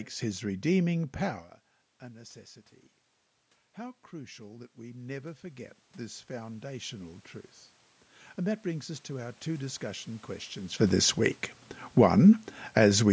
makes his redeeming power a necessity. How crucial that we never forget this foundational truth. And that brings us to our two discussion questions for this week. One, as we